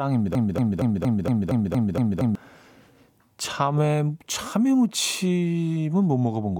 사랑입니다. 참외, 참외 무침은 못 먹어본 것